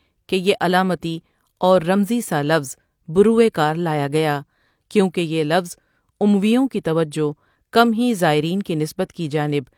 کہ یہ علامتی اور رمزی سا لفظ بروئے کار لایا گیا کیونکہ یہ لفظ امویوں کی توجہ کم ہی زائرین کی نسبت کی جانب